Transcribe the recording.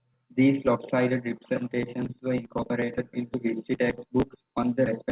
These lopsided representations were incorporated into history text books on the